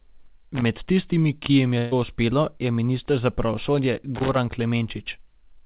Med tistimi, ki jim je to uspelo, je minister za pravosodje Goran Klemenčič.